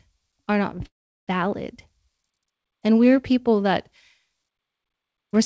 are not valid. And we're people that